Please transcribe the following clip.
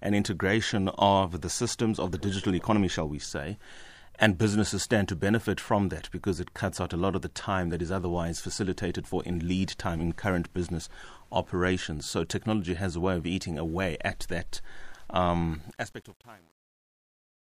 an integration of the systems of the digital economy, shall we say. And businesses stand to benefit from that because it cuts out a lot of the time that is otherwise facilitated for in lead time in current business operations. So technology has a way of eating away at that um, aspect of time, which time becomes